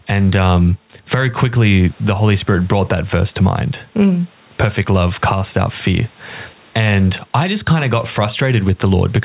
And um, very quickly, the Holy Spirit brought that verse to mind mm. perfect love casts out fear. And I just kind of got frustrated with the Lord because